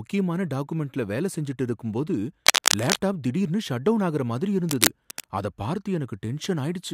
முக்கியமான டாகுமெண்ட்ல வேலை செஞ்சுட்டு இருக்கும்போது லேப்டாப் திடீர்னு ஷட்டவுன் ஆகுற மாதிரி இருந்தது, அத பார்த்து எனக்கு டென்ஷனாயிடுச்சு.